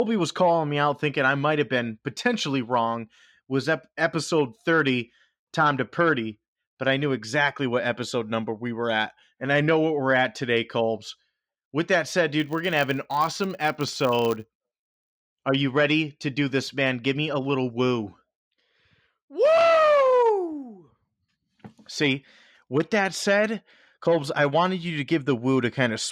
Colby was calling me out thinking I might have been potentially wrong. Was ep- episode 30, Tom to Purdy, but I knew exactly what episode number we were at. And I know what we're at today, Colbs. With that said, dude, we're going to have an awesome episode. Are you ready to do this, man? Give me a little woo. Woo! See, with that said, Colbs, I wanted you to give the woo to kind of